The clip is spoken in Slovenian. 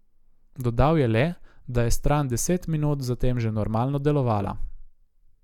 Dodal je le, da je stran deset minut zatem že normalno delovala.